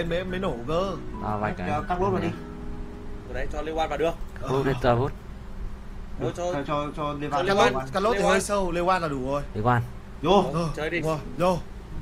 mới mới nổ cơ à, vạch này các lốt vào đi từ đấy cho Lewan vào được. Vốt lên ta vốt. Đưa cho cho cho, cho Levan. Levan, Carlos thì hơi sâu, Levan là đủ rồi. Levan. Vô. Chơi đi. Vô.